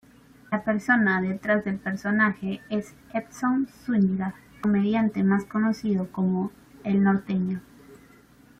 La persona detrás del personaje es Edson Zúñiga, comediante más conocido como "El Norteño".